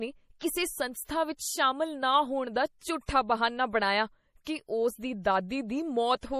ਨੇ ਕਿਸੇ ਸੰਸਥਾ ਵਿੱਚ ਸ਼ਾਮਲ ਨਾ ਹੋਣ ਦਾ ਝੂਠਾ ਬਹਾਨਾ ਬਣਾਇਆ ਕੀ ਉਸ ਦੀ ਦਾਦੀ ਦੀ ਮੌਤ ਹੋ